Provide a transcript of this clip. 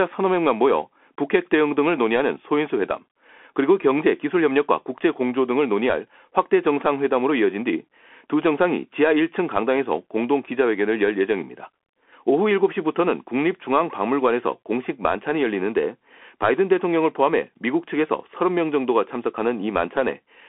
서너 명만 모여 북핵 대응 등을 논의하는 소인수 회담, 그리고 경제, 기술 협력과 국제 공조 등을 논의할 확대 정상회담으로 이어진 뒤 두 정상이 지하 1층 강당에서 공동 기자회견을 열 예정입니다. 오후 7시부터는 국립중앙박물관에서 공식 만찬이 열리는데 바이든 대통령을 포함해 미국 측에서 30명 정도가 참석하는 이 만찬에